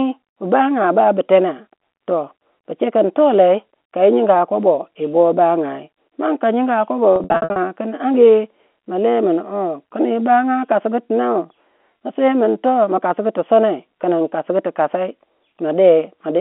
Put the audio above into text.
bu baga babu tena toh ba chekun toh lei kayi nyinga kobo yibo bagayai mangu ka nyinga kobo ba baga kin ange ma le kin ong kin yi bango kasu gu tinou ma se mun toh ma kasugu ti sonoi, kin ing kasugu ti kazai ma de ma de